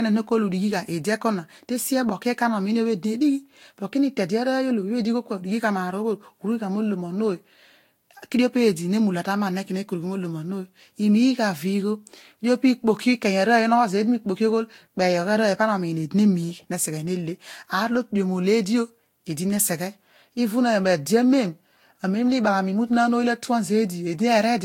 etu akol udighi gha eedi ekona. teesi ebokia ekona. ana omiin io obhi eedi nedighi. kedio kin etede arooy olo eedi eghol kua udighi gha maar obho bho. ughurughi gha molom onon ovy. kedio nedi idi nini ne igi ne kurugh. ne mighiiy viigh ne miigh ne seghe hale. aar olo otudio mo oleena.